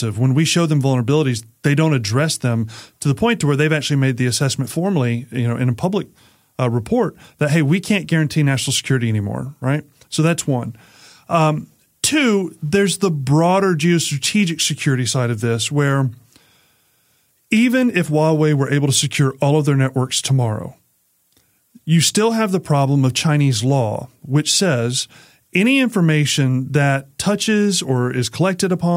When we show them vulnerabilities, they don't address them to the point to where they've actually made the assessment formally, you know, in a public uh, report that hey, we can't guarantee national security anymore, right? So that's one. Um, two, there's the broader geostrategic security side of this where even if Huawei were able to secure all of their networks tomorrow, you still have the problem of Chinese law, which says any information that touches or is collected upon